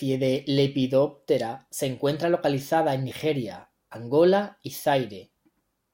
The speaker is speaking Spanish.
de Lepidoptera se encuentra localizada en Nigeria, Angola y Zaire.